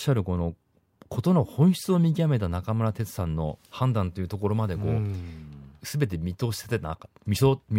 しゃるこのことの本質を見極めた中村哲さんの判断というところまでこう、全て見通してな見通見